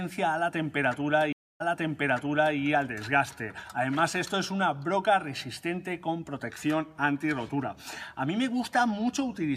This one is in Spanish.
a la temperatura y al desgaste. Además, esto es una broca resistente con protección antirrotura. A mí me gusta mucho utilizar